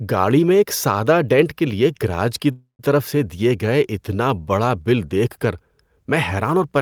گاڑی میں ایک سادہ ڈینٹ کے لیے گراج کی طرف سے دیے گئے اتنا بڑا بل دیکھ کر میں حیران اور